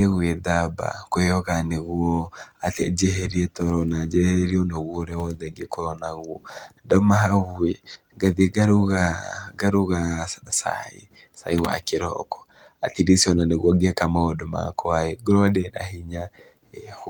gwĩthamba kwĩyoga nĩguo atĩ njeherie toro na njeherie ũnogu ũrĩa wothe ingĩkorwo naguo. Ndauma hau-ĩ, ngathiĩ ngaruga ngaruga cai, cai wa kĩroko at least ona nĩguo ngĩka maũndũ makwa-ĩ ngorwo ndĩna hinya ĩĩ,